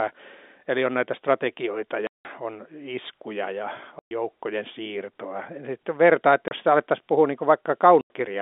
Eli on näitä strategioita ja on iskuja ja joukkojen siirtoa. Sitten vertaa, että jos sitä alettaisiin puhua niin vaikka kaunokirjailijan